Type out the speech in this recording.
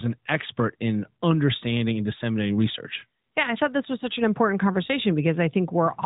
an expert in understanding and disseminating research. Yeah, I thought this was such an important conversation because I think we're